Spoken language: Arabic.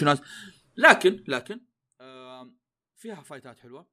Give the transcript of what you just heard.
ناس لكن لكن آه فيها فايتات حلوه